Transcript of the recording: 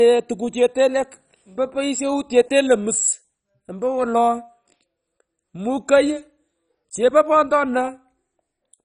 lee tukuchete lekh ompo poghisyewut chete lo mus ompo wolo mukagh chepo pontoon